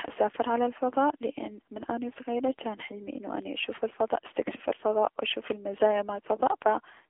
اسافر على الفضاء لأن من اني و صغيرة جان حلمي انو اشوف الفضاء استكشف الفضاء و اشوف المزاية مال الفضاء فنعم